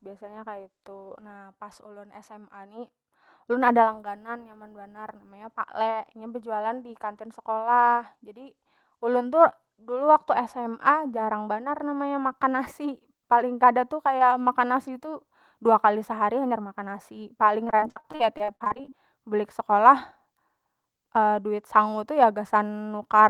biasanya kaitu na pas ulun sma ni ulun ada langganan nyaman banar namanya pak le inya bejualan di kantin sekolah jadi ulun tu dulu waktu sma jarang banar namanya makan nasi paling kada tu makan nasi tu dua kali sehari hanyar makan nasi paling rancak tu ya tiap hari bulik sekolah duit sangu tu ya gasan nukar